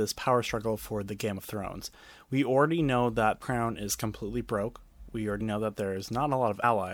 this power struggle for the Game of Thrones. We already know that crown is completely broke. We already know that there's not a lot of allies,